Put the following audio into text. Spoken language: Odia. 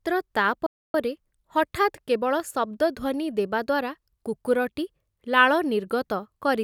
ମାତ୍ର ତା' ପରେ ହଠାତ୍ କେବଳ ଶବ୍ଦଧ୍ୱନି ଦେବା ଦ୍ୱାରା କୁକୁରଟି ଲାଳ ନିର୍ଗତ